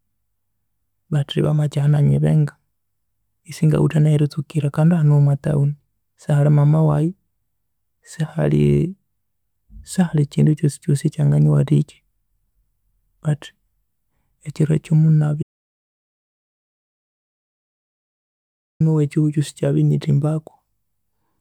but bamakyagha na nyibinga kandi hanu omwa town sihalhe mama waghe, sihalhe ekindu kyosi kyosi ekyanganyiwathikya but ekiro ekyo munabya munowa ekihugho ekyosi ekyabinyithimbaku.